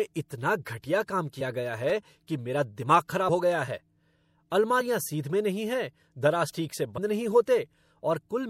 इतना घटिया काम किया गया है कि मेरा दिमाग खराब हो गया है। अलमारियाँ सीध में नहीं हैं, दराज़ ठीक से बंद नहीं होते, और कुल